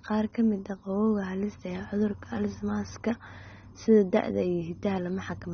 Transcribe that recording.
Qaar ka mid ah qodobbada halista ah ee cudurka Alzheimers-ka , sida da'da iyo hiddaha, lama xakamayn